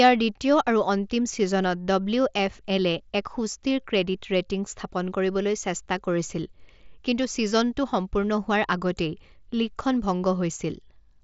ইয়াৰ দ্বিতীয় আৰু অন্তিম ছিজনত ডব্লিউ এফ এলে এক সুস্থিৰ ক্ৰেডিট ৰেটিং স্থাপন কৰিবলৈ চেষ্টা কৰিছিল, কিন্তু ছিজনটো সম্পূৰ্ণ হোৱাৰ আগতেই লীগখন ভংগ হৈছিল।